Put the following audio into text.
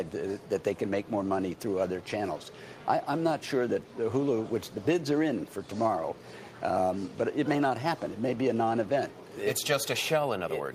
that they can make more money through other channels. I, am not sure that Hulu, which the bids are in for tomorrow, um, but it may not happen. It may be a non event. It's just a shell, in other it, words.